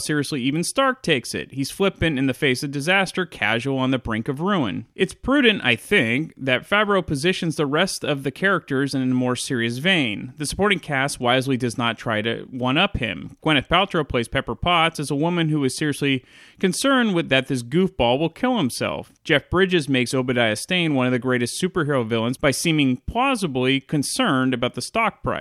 seriously even Stark takes it. He's flippant in the face of disaster, casual on the brink of ruin. It's prudent, I think, that Favreau positions the rest of the characters in a more serious vein. The supporting cast wisely does not try to one up him. Gwyneth Paltrow plays Pepper Potts as a woman who is seriously concerned with that this goofball will kill himself. Jeff Bridges makes Obadiah Stane one of the greatest superhero villains by seeming plausibly concerned about the stock price.